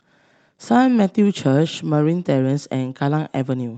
Saint Matthew Church Marine Terrace and Kallang Avenue